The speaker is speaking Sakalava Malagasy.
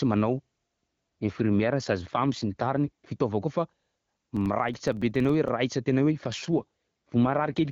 manao infirmiera, sage-femme sy ny tariny; fitaova koa fa miraikitra be tena hoe raitsa tena hoe fa soa. Vao marary kelikely